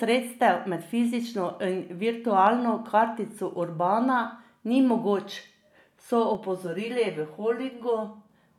sredstev med fizično in virtualno kartico Urbana ni mogoč, so opozorili v holdingu.